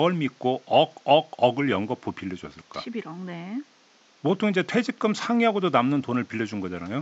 믿고 억, 억, 억을 연거푸 빌려줬을까? 11억, 네. 보통 이제 퇴직금 상여하고도 남는 돈을 빌려준 거잖아요.